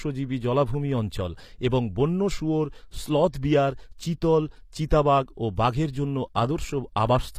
জলাভূমি অঞ্চল এবং বন্য শুয়োর, স্লথ বিয়ার, চিতল, চিতাবাঘ ও বাঘের জন্য আদর্শ আবাস